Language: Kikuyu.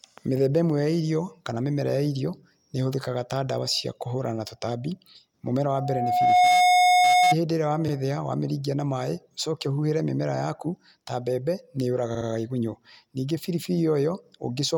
Mĩthemba ĩmwe ya irio kana mĩmera ya irio nĩ ĩhũthĩkaga ta ndawa cia kũhũrana na tũtambi. Mũmera wa mbere nĩ biribiri, biribiri hĩndĩ ĩrĩa wa mĩthĩa na wamĩringia na maĩ, ũcoke ũhuhĩre mĩmera yaku ta mbembe nĩ yũragaga ĩgunyũ nĩngĩ biribiri oro ĩyo ũngĩcoka